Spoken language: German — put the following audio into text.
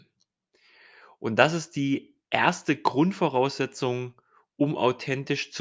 Und das ist die erste Grundvoraussetzung, um authentisch zu